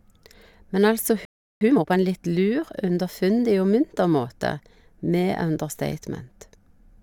Men altså humor på ein litt lur, underfundig og munter måte, med understatement.